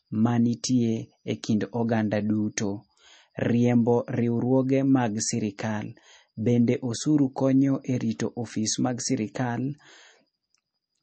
manitie e kind oganda duto. Riembo riwruoge mag sirkal. Bende osuru konyo e rito ofis mag sirkal